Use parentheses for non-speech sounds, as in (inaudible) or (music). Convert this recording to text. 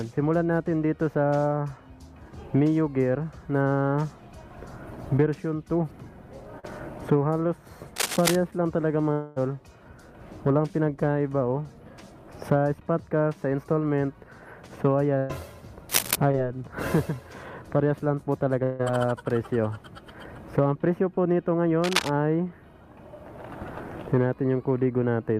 simulan natin dito sa Mio Gear na version 2. So halos parehas lang talaga mga idol. Walang pinagkaiba oh. Sa spotcast, sa installment. So ayan. Ayan. (laughs) parehas lang po talaga presyo. So ang presyo po nito ngayon ay Tignan natin yung kuligo natin.